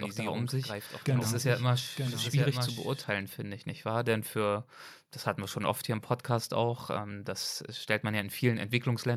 Modernisierung greift auch da um sich. Genau. Und das ist ja immer sch schwierig zu beurteilen, finde ich, nicht wahr? Denn für, das hatten wir schon oft hier im Podcast auch, ähm, das stellt man ja in vielen Entwicklungsländern